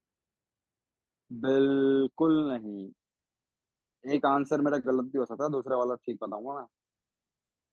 बिल्कुल नहीं एक आंसर मेरा गलत भी हो सकता है दूसरा वाला ठीक बताऊंगा